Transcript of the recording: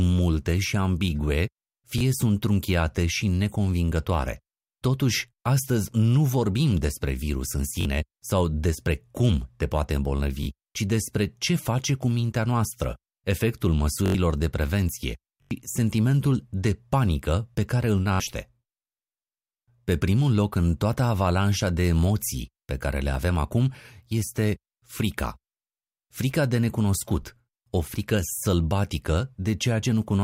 multe și ambigue, fie sunt trunchiate și neconvingătoare. Totuși, astăzi nu vorbim despre virus în sine sau despre cum te poate îmbolnăvi, ci despre ce face cu mintea noastră, efectul măsurilor de prevenție și sentimentul de panică pe care îl naște. Pe primul loc în toată avalanșa de emoții pe care le avem acum este frica. Frica de necunoscut, o frică sălbatică de ceea ce nu